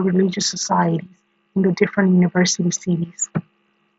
religious societies in the different university cities.